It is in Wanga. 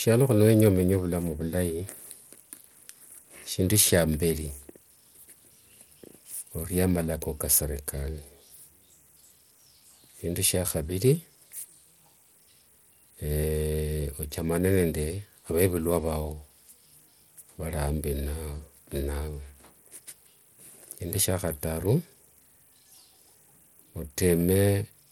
khushialo khuno niwenya omenye vulamu vulai, shindu shiamberi ni khuria malako kaserikali, shindu shiakhaviri, ochamane nende vevulua vao valiambi inawe. Shindu shiakhataru oteme